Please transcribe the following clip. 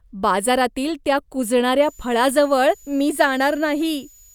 बाजारातील त्या कुजणाऱ्या फळाजवळ मी जाणार नाही.